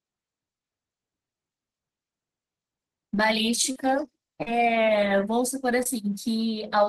Balística é, vamos supor assim, que